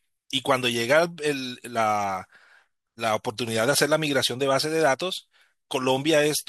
Y cuando llega el- la, la oportunidad de hacer la migración de bases de datos, Colombia es